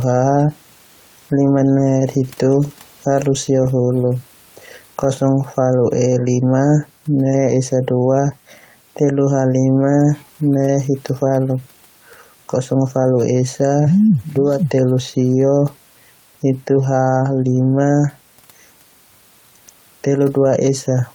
ha lima ne hitu falu sio kosong. Kosong falu lima ne esa dua telu ha lima ne hitu falu. Kosong falu esa dua telu sio hitu ha lima telu dua esa. Kosong falu eaa dua telu sio hitu ha kosong kosong